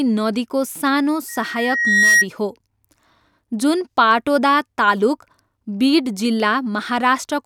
नदीको सानो सहायक नदी हो जुन पाटोदा तालुक, बिड जिल्ला, महाराष्ट्रको